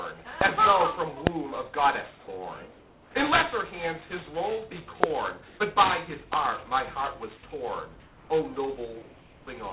as though from womb of goddess born. In lesser hands his role be corn, but by his art my heart was torn. O oh, noble